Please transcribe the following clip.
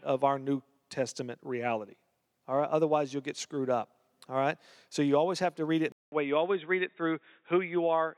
of our New Testament reality. All right, otherwise you'll get screwed up. All right, so you always have to read it in that way. You always read it through who you are